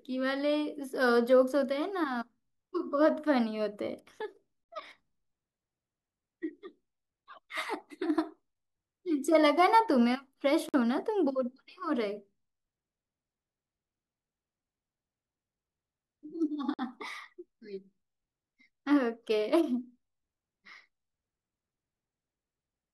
वाले जोक्स होते हैं ना वो बहुत फनी होते हैं अच्छा लगा ना तुम्हें फ्रेश हो ना तुम बोर तो नहीं हो रहे ओके